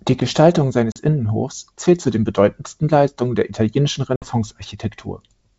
Die Gestaltung seines Innenhofs zählt zu den bedeutendsten Leistungen der italienischen Renaissance-Architektur.